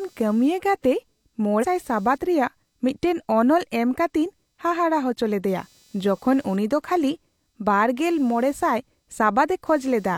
ᱠᱟᱹᱢᱤᱭᱟ ᱜᱟᱛᱮ ᱕᱐᱐᱐ ᱥᱟᱵᱟᱫ ᱨᱮᱭᱟᱜ ᱢᱤᱫᱴᱟᱝ ᱚᱱᱚᱞ ᱮᱢ ᱠᱟᱛᱮᱧ ᱦᱟᱦᱟᱲᱟᱜ ᱦᱚᱪᱚ ᱞᱮᱫᱮᱭᱟ ᱡᱚᱠᱷᱚᱱ ᱩᱱᱤᱫᱚ ᱠᱷᱟᱹᱞᱤ ᱒᱕᱐᱐ ᱥᱟᱵᱟᱫ ᱮ ᱠᱷᱚᱡ ᱞᱮᱫᱟ